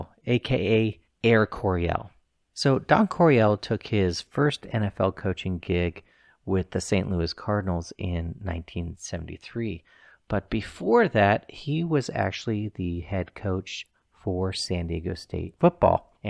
aka Air Coryell. So, Don Coryell took his first NFL coaching gig with the St. Louis Cardinals in 1973. But before that, he was actually the head coach for San Diego State football.